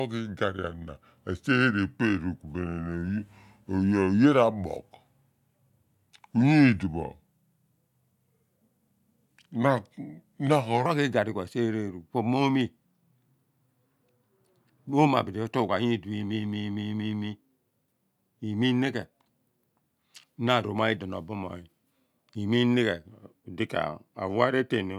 igarri ana aseere erugh oye ra boogh nyi di pho na ghoroghi igarri kua seereh erugh po mo mi nyi di pho omoo abidi otu gha imi imi imi na roma idipho obumoony mo imi iniighe omera odi ka wa ratain